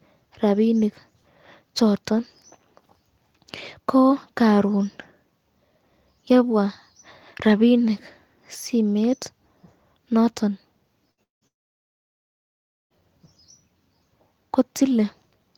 rapinik choton ,ko karon yebwa rapinik simet kotilen